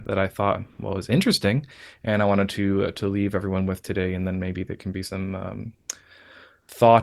that I thought well, was interesting, and I wanted to uh, to leave everyone with today, and then maybe there can be some um, thought